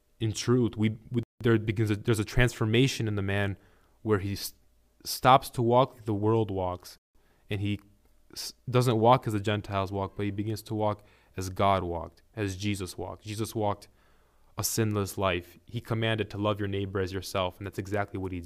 in truth we, we there begins a, there's a transformation in the man where he st- stops to walk like the world walks and he s- doesn't walk as the Gentiles walk, but he begins to walk as God walked, as Jesus walked. Jesus walked a sinless life. He commanded to love your neighbor as yourself, and that's exactly what he